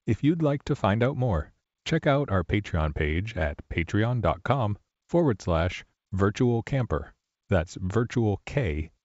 If you'd like to find out more, check out our Patreon page at patreon.com forward slash virtual camper. That's virtual K